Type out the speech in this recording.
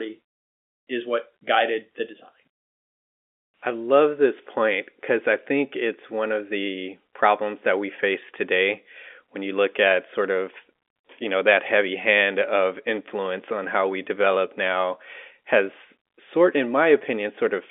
is what guided the design. I love this point because I think it's one of the problems that we face today when you look at sort of, you know, that heavy hand of influence on how we develop now has sort in my opinion sort of